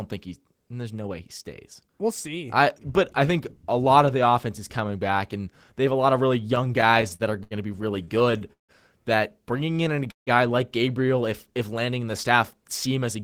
don't think he's and there's no way he stays. We'll see. I but I think a lot of the offense is coming back, and they have a lot of really young guys that are going to be really good. That bringing in a guy like Gabriel, if if Lanning in the staff see him as a